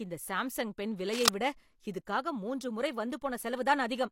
இந்த Samsung pen விலையை விட, இதுக்காக மூன்று முறை வந்து போன செலவுதான் அதிகம்